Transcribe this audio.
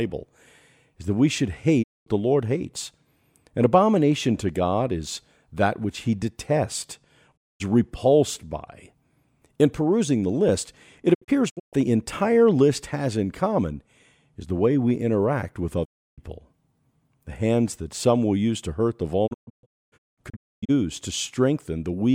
Bible is that we should hate the Lord hates. An abomination to God is that which he detests is repulsed by. In perusing the list, it appears what the entire list has in common is the way we interact with other people. The hands that some will use to hurt the vulnerable could be used to strengthen the weak